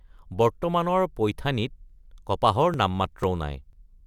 বৰ্তমানৰ পৈথানীত কপাহৰ নামমাত্ৰও নাই।